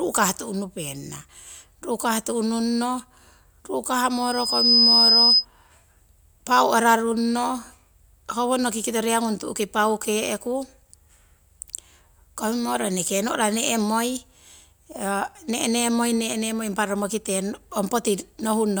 ru'ka tu'nupenana impah ru'ka tu'nungno ruhkamoro komimoro pau ararung no. Howonoki kitoriyagung tu'ki paukeiyo komikeku komikeku eneke nora neh moi romokite nohungno ong poti